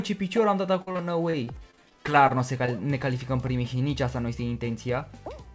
ce picior am dat acolo, no way. Clar nu o să cal ne calificăm primii și nici asta nu este intenția.